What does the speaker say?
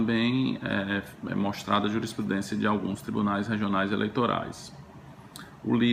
também é, é mostrada a jurisprudência de alguns tribunais regionais eleitorais. O